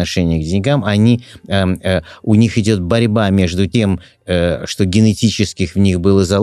отношение к деньгам, они, э, э, у них идет борьба между тем, э, что генетических в них было